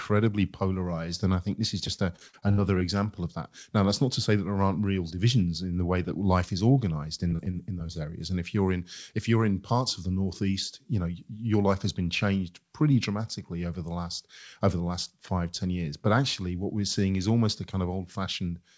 incredibly polarized, and I think this is just a, another example of that. Now, that's not to say that there aren't real divisions in the way that life is organized in the, in in those areas. And if you're in if you're in parts of the northeast, you know, your life has been changed pretty dramatically over the last over the last five ten years. But actually, what we're seeing is almost a kind of old-fashioned